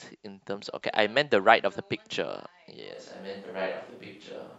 in terms okay I meant the right of the picture yes I meant the right of the picture